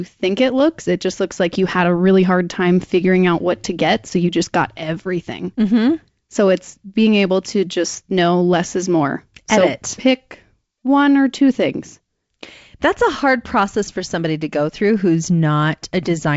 think it looks. It just looks like you had a really hard time figuring out what to get, so you just got everything. Mm-hmm. So it's being able to just know less is more. Edit. So pick one or two things. That's a hard process for somebody to go through who's not a